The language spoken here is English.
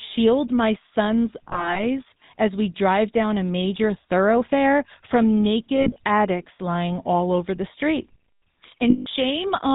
shield my son's eyes as we drive down a major thoroughfare from naked addicts lying all over the street. And shame